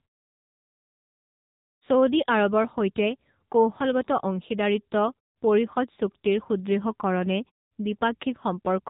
Saudi আৰৱৰ সৈতে কৌশলগত অংশীদাৰিত্ব পৰিষদ চুক্তিৰ সুদৃঢ়কৰণে দ্বিপাক্ষিক সম্পৰ্কক